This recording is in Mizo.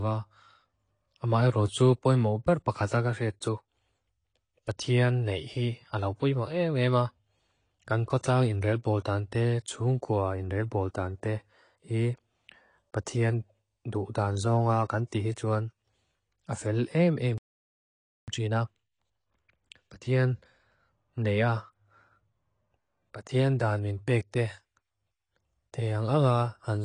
nova. Amai rotsu poi mo berpakaza kaxetsu. Patien nehi alau poi mo em ema. Gan Kotla inrelboldante, tsuhunkua inrelboldante. I patien du dan zonga gan tihituan. Afel em em jina. Patien nea. Patien dan minpekte. Teang anga han